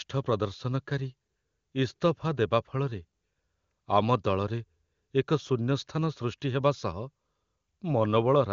ପ୍ରଦର୍ଶନକାରୀ ଇସ୍ତଫା ଦେବା ଫଳରେ ଆମ ଦଳରେ ଏକ ଶୂନ୍ୟସ୍ଥାନ ସୃଷ୍ଟି ହେବା ସହ ମନୋବଳ